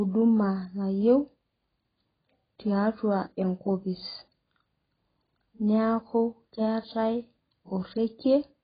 huduma nayieu tiatua enkopis. Niaku keetae orekie